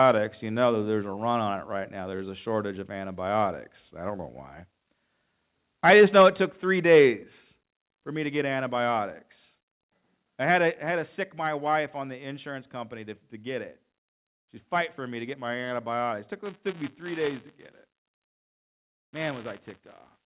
you know that there's a run on it right now. There's a shortage of antibiotics. I don't know why. I just know it took three days for me to get antibiotics. I had to, had to sic my wife on the insurance company to, to get it. She'd fight for me to get my antibiotics. It took, it took me three days to get it. Man, was I ticked off.